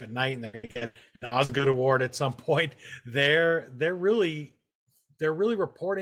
at night and they're going to get an Osgood award at some point. They're they're really they're really reporting